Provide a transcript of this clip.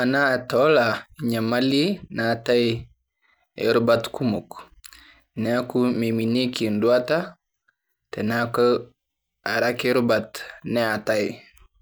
ena atola enyamali naatae oorubat kumok, neaku meiminieki enduata tenaku are ake rubat naatae.